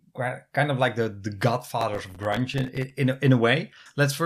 kind of like the, the godfathers of grunge in, in, in a way. Let's